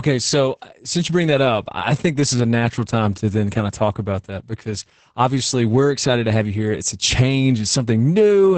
Okay, so uh, since you bring that up, I think this is a natural time to then kind of talk about that because obviously we're excited to have you here. It's a change, it's something new, and